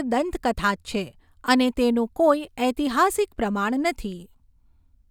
દંતકથા જ છે અને તેનું કોઈ ઔતિહાસિક પ્રમાણ નથી.